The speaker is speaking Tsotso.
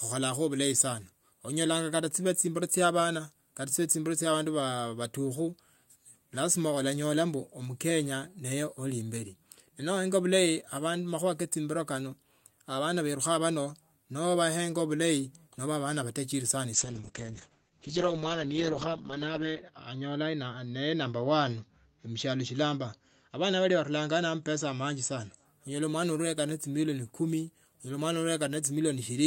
khulholacho hilarious sana onyola kata chimbilo chia bana kata chiba chimbilo chya abandu batukhu lazima ulanyola mbu omukenya ne ali imbali noenga bulayi amakhuwa kaa chimbilo chino abana belukha bano nobaenga bulayi nibu bana batajiri sana mkenya sichila mwana neyelukha mala abe anyola nibu number one onushialo shilamba abana bano banula ano nende ambesa menji sana onyola mwana anuleo kata ne chemilioni kumi. nonyola mwana uyo kata nechimilioni